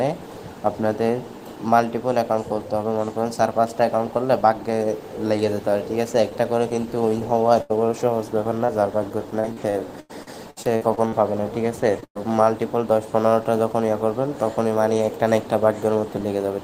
আপনাদের multiple account করতে হবে মনে করেন চার পাঁচটা অ্যাকাউন্ট করলে ভাগ্যে লেগে যেতে পারে ঠিক আছে একটা করে কিন্তু উইন হওয়া এত বড় সহজ ব্যাপার না যার ভাগ্য নাই সে কখনো পাবে না ঠিক আছে তো মাল্টিপল দশ পনেরোটা যখন ইয়ে করবেন তখনই মানে একটা না একটা ভাগ্যের মধ্যে লেগে যাবে